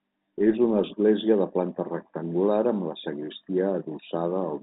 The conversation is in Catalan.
És una església de planta rectangular amb la sagristia adossada al